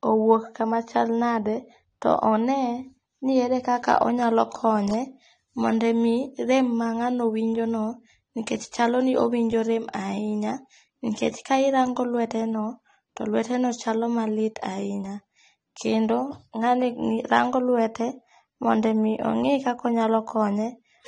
owuok kama chal nade mondo one ni ere kaka onyalo konye mondo mi rem ma nga'no winjono nikech chalo ni owinjo rem ahinya, nikech ka irango lweteno to lweteno chalo malit ahinya, kendo nga'ni rango lwete mondo mi ongi' kaka onyalo konye